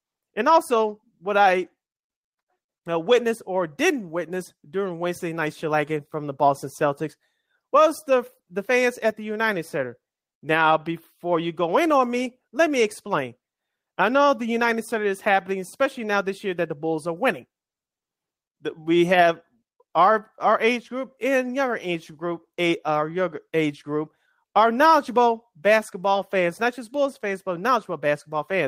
And also, what I uh, witness or didn't witness during Wednesday night's shellacking from the Boston Celtics was the the fans at the United Center. Now, before you go in on me, let me explain. I know the United Center is happening, especially now this year that the Bulls are winning. we have our our age group and younger age group, a, our younger age group, are knowledgeable basketball fans, not just Bulls fans, but knowledgeable basketball fans.